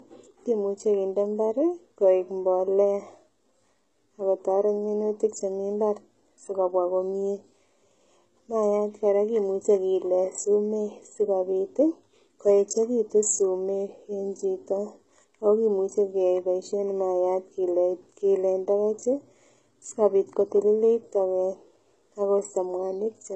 kimuche kinde mbar koik mbolea ak kotoret minutik chemii mbar sikobwa komie, mayat kora kimuche kiilen sumeek sikobit koechekitun sumek en chito, oo kimuche keboishen mayat kiilen tokoch sikobit kotililit toket ak kosto mwanik